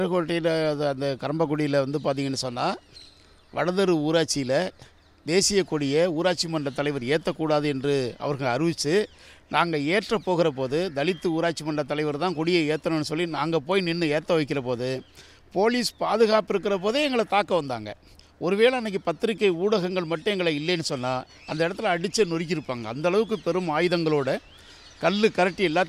கந்தரகோட்டையில் அந்த கரம்பக்குடியில் வந்து பார்த்திங்கன்னு சொன்னால் வடதரு ஊராட்சியில் தேசிய கொடியை ஊராட்சி மன்ற தலைவர் ஏற்றக்கூடாது என்று அவர்கள் அறிவித்து நாங்கள் ஏற்ற போகிற போது தலித்து ஊராட்சி மன்ற தலைவர் தான் கொடியை ஏற்றணும்னு சொல்லி நாங்கள் போய் நின்று ஏற்ற வைக்கிற போது போலீஸ் பாதுகாப்பு இருக்கிற போதே எங்களை தாக்க வந்தாங்க ஒருவேளை அன்றைக்கி பத்திரிகை ஊடகங்கள் மட்டும் எங்களை இல்லைன்னு சொன்னால் அந்த இடத்துல அடித்து நொறுக்கியிருப்பாங்க அந்தளவுக்கு பெரும் ஆயுதங்களோட கல் கரட்டி எல்லாத்தையும்